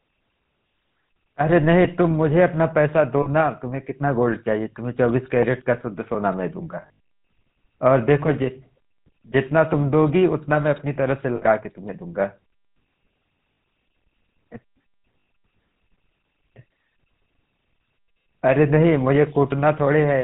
अरे नहीं तुम मुझे अपना पैसा दो ना तुम्हें कितना गोल्ड चाहिए तुम्हें चौबीस कैरेट का शुद्ध सोना मैं दूंगा और देखो जि, जितना तुम दोगी उतना मैं अपनी तरफ से लगा के तुम्हें दूंगा अरे नहीं मुझे कूटना थोड़े है